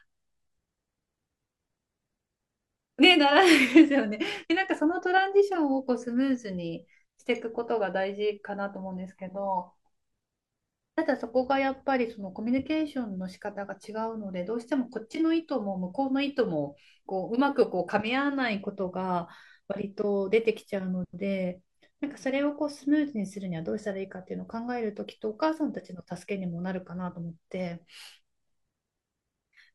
ね、ならないですよね。で、なんかそのトランジションをこうスムーズにしていくことが大事かなと思うんですけど、ただそこがやっぱりそのコミュニケーションの仕方が違うので、どうしてもこっちの意図も向こうの意図もこううまくこう噛み合わないことが割と出てきちゃうので、なんかそれをこうスムーズにするにはどうしたらいいかっていうのを考えると、きっとお母さんたちの助けにもなるかなと思って、